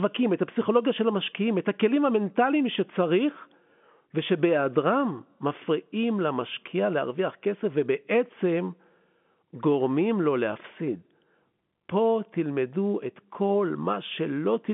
השווקים, את הפסיכולוגיה של המשקיעים, את הכלים המנטליים שצריך ושבהיעדרם מפריעים למשקיע להרוויח כסף ובעצם גורמים לו להפסיד. פה תלמדו את כל מה שלא